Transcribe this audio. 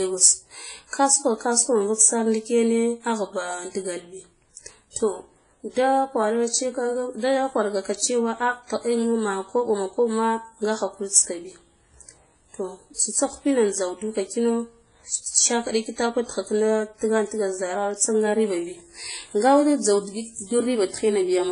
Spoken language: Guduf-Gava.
lagos kasuko kasuko invak sar ndi kene akhbe dikelbi to da khwara na cewa da kwargeka cewa ah in ma koɓo ma kwoɓo aweme nga hakurits kabi toh tsitsa khubina tsigduka kino shakadai kitakwe tigh kinda digen digan zara intsa nga ribabi nga ud jzigdu riba tighna biya